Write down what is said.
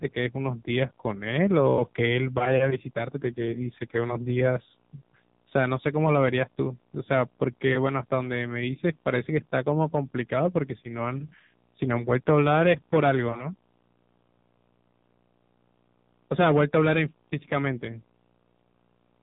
te quedes unos días con él, o que él vaya a visitarte te quede- y se quede unos días, o sea, no sé cómo lo verías tú, o sea, porque, bueno, hasta donde me dices parece que está como complicado, porque si no han, si no han vuelto a hablar es por algo, ¿no? O sea, vuelto a hablar en- físicamente.